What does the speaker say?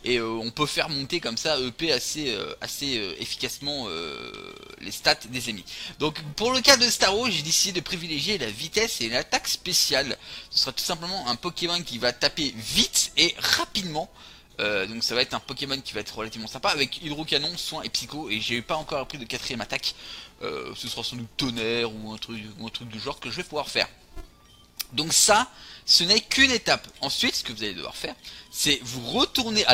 et euh, on peut faire monter comme ça EP assez, euh, efficacement les stats des ennemis. Donc pour le cas de Starro, j'ai décidé de privilégier la vitesse et l'attaque spéciale. Ce sera tout simplement un Pokémon qui va taper vite et rapidement. Euh, donc ça va être un Pokémon qui va être relativement sympa avec Hydrocanon, Soin et Psycho et j'ai pas encore appris de quatrième attaque. Euh, ce sera sans doute tonnerre ou un truc ou truc du genre que je vais pouvoir faire. Donc ça, ce n'est qu'une étape. Ensuite, ce que vous allez devoir faire, c'est vous retourner à